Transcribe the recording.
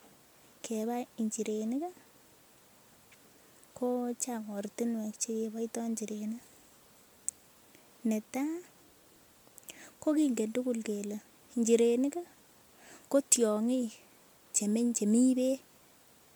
kebai inchirenik ii kochang ortinwek chekeboito inchirenik, netaa kokingen tugul kele inchirenik kotiongik chemi beek